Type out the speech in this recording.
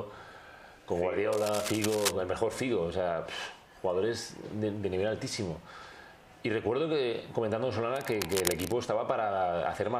con Guardiola, Figo, el mejor Figo, o sea, jugadores de nivel altísimo. Y recuerdo que, comentando Solana, que, el equipo estaba para hacer más